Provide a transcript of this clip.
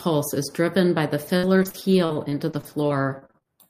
pulse is driven by the fiddler's heel into the floor.